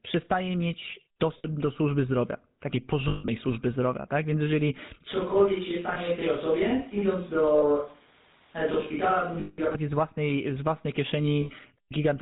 przestaje mieć dostęp do służby zdrowia, takiej porządnej służby zdrowia, tak? Więc jeżeli cokolwiek się stanie tej osobie, idąc do E, do szpitala, będą musieli zapłacić z własnej, z własnej kieszeni